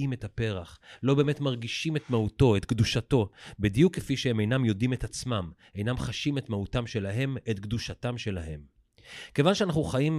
את הפרח, לא באמת מרגישים את מהותו, את קדושתו, בדיוק כפי שהם אינם יודעים את עצמם, אינם חשים את מהותם שלהם, את קדושתם שלהם. כיוון שאנחנו חיים,